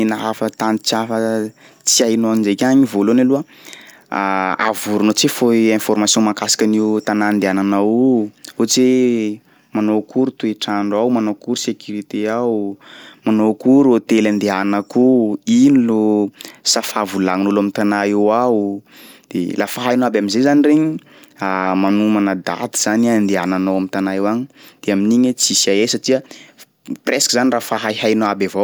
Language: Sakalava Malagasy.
hafa tany tsy hafa tsy hainao ndraiky agny iha voalohany aloha, avorinao tse foa i information mahakasika an'io tanà andehananao io ohatsy hoe manao akory toetr'andro ao, manao akory securité ao, manao akory hôtely andehanako, ino lô safà volagnin'olo am'tanà io ao de lafa hainao aby am'zay zany regny magnomana daty zany iha andehananao am'tanà io agny de amin'igny iha tsisy ahiahy satsia f- presque zany raha fa haihainao aby